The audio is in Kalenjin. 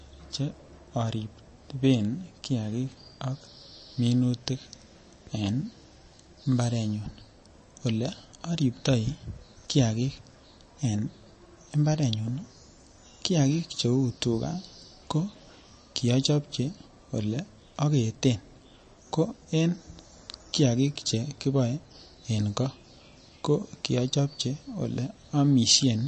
che oriben kiakik ak minutik en mbarenyun olee oribtoi kiakik en imbarenyun kiakik cheuu tukaa ko kiochopchi olee oketen, ko en kiakik chekiboe en koo ko kiochopchi olee omishen